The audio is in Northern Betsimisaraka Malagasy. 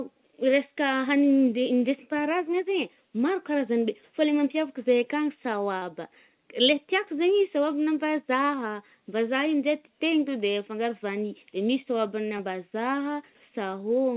iresaka haninde-ndesimpaharazagna zayye, maro karazany be. Fô le mampiavaka zaey akagny saoaba. Le tiàko zaigny saoabanam-bàzaha, mbàzaha igny ndre titehina to de afangaro vanille. De misy saoaban’ny ambazaha ah, sahogno